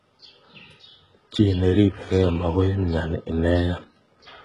Chi neribekei makoi imnyan inekei.